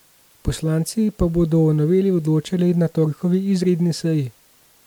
Poslanci pa bodo o noveli odločali na torkovi izredni seji.